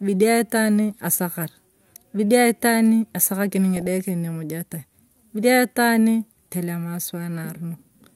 ebidii aitwaan asakar ebidii itwaani asakakini ng'idae keng' ni emujetae ebidii aitwaani tolemaa suwa naronok.